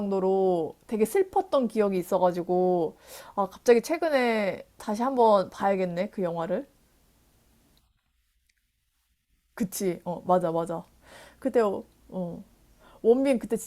정도로 되게 슬펐던 기억이 있어가지고 아 갑자기 최근에 다시 한번 봐야겠네 그 영화를. 그치? 어 맞아 맞아. 그때 어 어. 원빈 그때 진짜